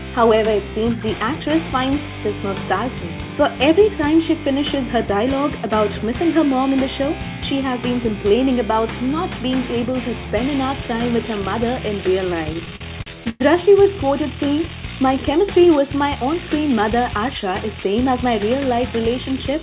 However, it seems the actress finds this nostalgia. For so every time she finishes her dialogue about missing her mom in the show, she has been complaining about not being able to spend enough time with her mother in real life. Drashti was quoted saying, My chemistry with my on screen mother Asha is same as my real life relationship